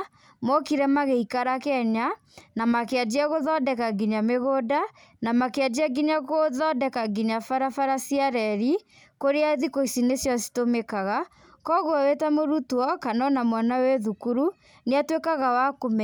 mokire magĩikara Kenya, na makĩanjia gũthondeka nginya mĩgũnda, na makĩanjia nginya gũthondeka nginya barabara cia reli, kũrĩa thikũ ici nĩ cio citũmĩkaga, kũguo wĩ ta mũrutwo kana ona mwana wĩ thukuru, nĩ atuĩkaga wa